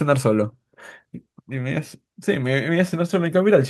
cenar solo. Y me voy a, c- sí, me, me voy a cenar solo. En cambio, ir al